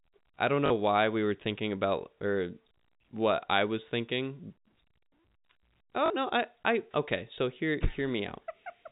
I don't know why we were thinking about or what I was thinking. Oh no, I I okay, so hear hear me out.